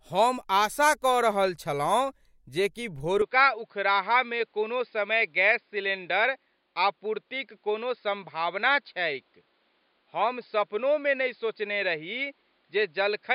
हम आशा कऽ रहल छलहुँ जे कि भोरुका उखराहामे कोनो समय गैस सिलिण्डर आपूर्तिक कोनो सम्भावना छैक। हम सपनोमे नहि सोचने रही जे जलखै